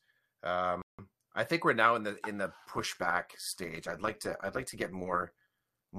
Um, I think we're now in the in the pushback stage. I'd like to I'd like to get more